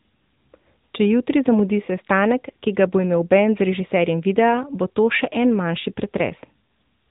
Če jutri zamudi sestanek, ki ga bo imel bend z režiserjem videa, bo to še en manjši pretres.